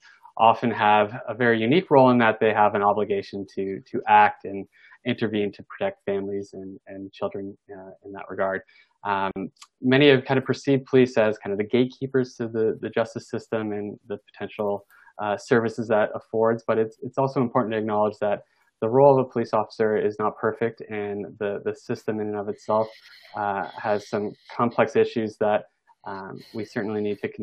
often have a very unique role in that they have an obligation to, to act and intervene to protect families and, and children uh, in that regard um, many have kind of perceived police as kind of the gatekeepers to the, the justice system and the potential uh, services that affords, but it's, it's also important to acknowledge that the role of a police officer is not perfect and the, the system in and of itself uh, has some complex issues that um, we certainly need to